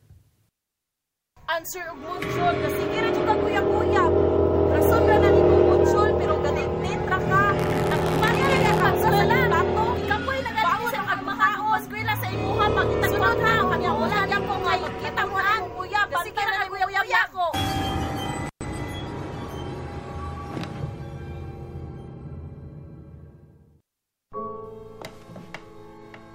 answer og motion kasi gira jud kuya kuya